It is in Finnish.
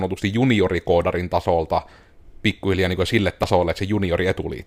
sanotusti juniorikoodarin tasolta pikkuhiljaa niin kuin sille tasolle, että se juniori etuliitteen